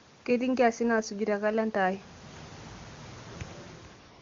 ketii nkiasin naasuju te kalenda ai